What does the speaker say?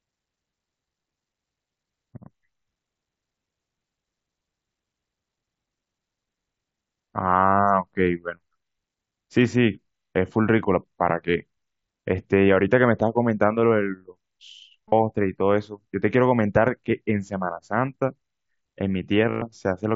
Ah, ok, bueno. Sí, sí, es full rico, la- ¿para qué? Este, y ahorita que me estás comentando lo de los postres y todo eso, yo te quiero comentar que en Semana Santa, en mi tierra, se hace lo